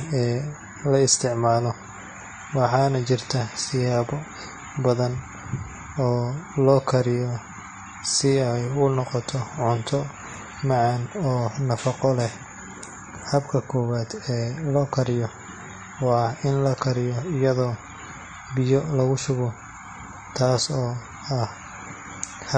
ee la isticmaalo, waxaana jirta siyaabo badan oo loo kariyo si ay u noqoto cunto macaan oo nafaqo leh. Habka koowaad ee loo kariyo waa in la kariyo iyadoo biyo lagu shubo, taas oo ah hab